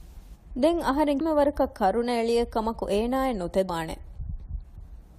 ދެން އަހަރެން ކިތަންމެ ވަރަކަށް ކަރުނަ އެޅިއެއް ކަމަކު އޭނާއެއް ނުތެދުވާނެ